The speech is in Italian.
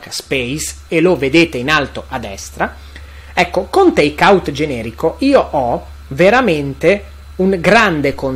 Workspace e lo vedete in alto a destra. Ecco, con Takeout generico io ho veramente un grande